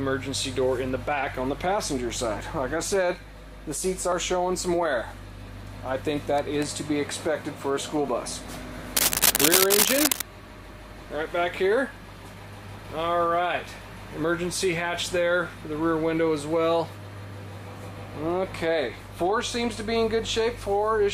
emergency door in the back on the passenger side. Like I said, the seats are showing some wear. I think that is to be expected for a school bus. Rear engine, right back here. All right, emergency hatch there for the rear window as well. Okay, four seems to be in good shape. Four is